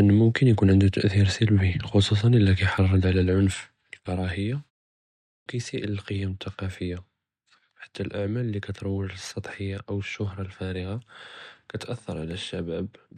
ימקּן יכון ענדו תְאְתִיר סַלְבּי, חֻצוסאן אִלא כיהרֶץ עלא אלעונף, אלכַּרַאה, כיסיֵא לאלְקִיֵם אלתֻקפיה, חתה אלאעמל אללי כתרוּג' לִאלסַטחיה אוא אִלשֻהרה אלפַארגה, כיתאתר עלא אלשבאב